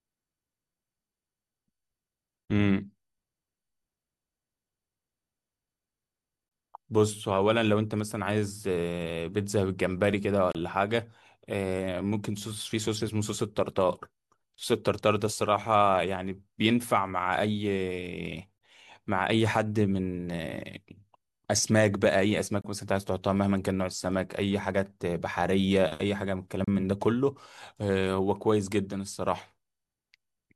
بص اولا لو انت مثلا عايز آه، بيتزا بالجمبري كده ولا حاجه آه، ممكن صوص في صوص اسمه صوص الطرطار صوص الطرطار ده الصراحه يعني بينفع مع اي مع اي حد من آه، اسماك بقى اي اسماك مثلا انت عايز تحطها مهما كان نوع السمك اي حاجات بحريه اي حاجه من الكلام من ده كله آه، هو كويس جدا الصراحه